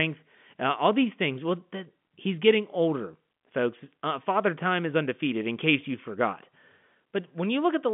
uh, all these things. Well, that He's getting older, folks. Uh, Father Time is undefeated, in case you forgot. But when you look at the